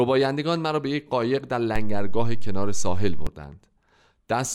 ربایندگان مرا به یک قایق در لنگرگاه کنار ساحل بردند دست